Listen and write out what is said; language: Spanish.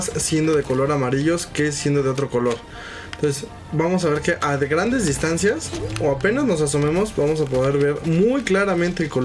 siendo de color amarillos que siendo de otro color. Entonces, vamos a ver que a grandes distancias o apenas nos asomemos, vamos a poder ver muy claramente el color